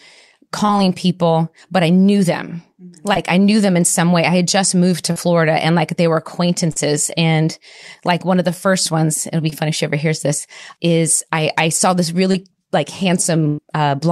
calling people, but I knew them. Mm-hmm. Like I knew them in some way. I had just moved to Florida and like they were acquaintances. And like one of the first ones, it'll be funny if she ever hears this, is I, I saw this really like handsome uh,